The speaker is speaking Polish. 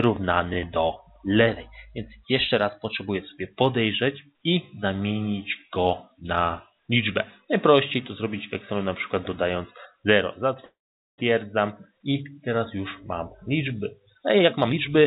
wyrównany do lewej. Więc jeszcze raz potrzebuję sobie podejrzeć i zamienić go na liczbę. Najprościej to zrobić w Excelu na przykład dodając 0. Zatwierdzam i teraz już mam liczby. A jak mam liczby,